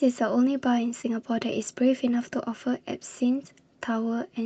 is the only bar in Singapore that is brave enough to offer absinthe towers and